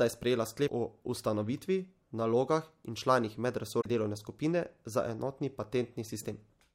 je sprejela sklep o ustanovitvi, nalogah in članih medresorske delovne skupine za enotni patentni sistem.